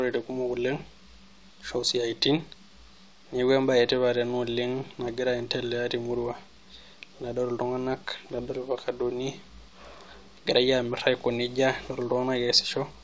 olerere oleng asho isiatin neeku embaye etipat ena oleng nagira endelea temurua adol iltung'anak nadol irfakadoni egirai aamir aiko nejia adol iltung'anak eesisho